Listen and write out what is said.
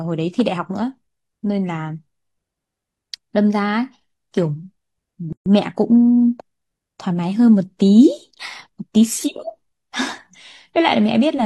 hồi đấy thi đại học nữa nên là đâm ra ấy, kiểu mẹ cũng thoải mái hơn một tí một tí xíu với lại là mẹ biết là